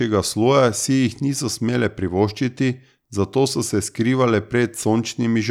sloja si jih niso smele privoščiti, zato so se skrivale pred sončnimi